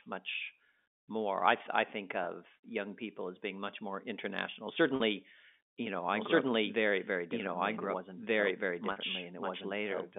much more. I, th- I think of young people as being much more international. Certainly, you know, I grew up very, very differently, and it wasn't until much, much later